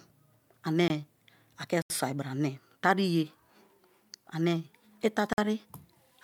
bra ane tari ye ane i tatari